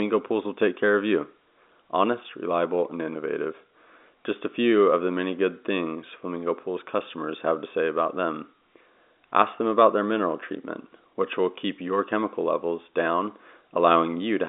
Pools will take care of you. Honest, reliable, and innovative. Just a few of the many good things Flamingo Pools customers have to say about them. Ask them about their mineral treatment, which will keep your chemical levels down, allowing you to